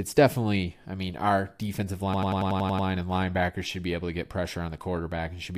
it's definitely I mean our defensive line and linebackers should be able to get pressure on the quarterback and should